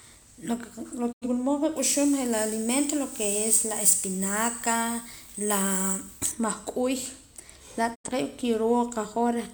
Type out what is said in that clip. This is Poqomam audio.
Lo que wula mood nqak'uxuum je' la alimento lo que es je' la espinaca, la mahk'uy la taqee' kiroo qahoj reh